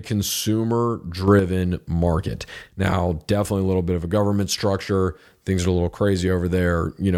consumer driven market. Now, definitely a little bit of a government structure. Things are a little crazy over there, you know,